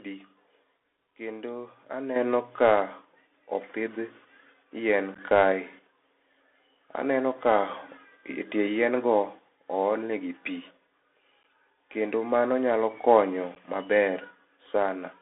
kendo aneno ka opith yien kae, aneno ka tie yien go oolne gi pii kendo mano nyalo konyo maber sana